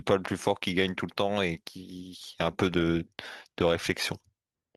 pas le plus fort qui gagne tout le temps et qui a un peu de, de réflexion.